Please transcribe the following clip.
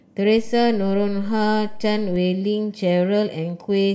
Theresa Noronha Chan Wei Ling Cheryl and Koeh